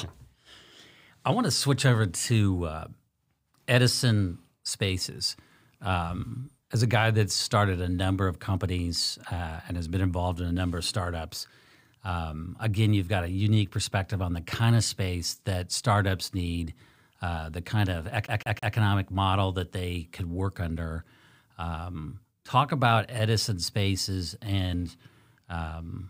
I want to switch over to uh, Edison Spaces. Um, as a guy that's started a number of companies and has been involved in a number of startups – um, again, you've got a unique perspective on the kind of space that startups need, uh, the kind of economic model that they could work under. Um, talk about Edison spaces and um,